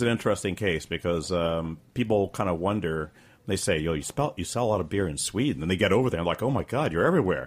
an interesting case because um, people kind of wonder. They say, "Yo, you, spell, you sell a lot of beer in Sweden," and they get over there and like, "Oh my God, you're everywhere."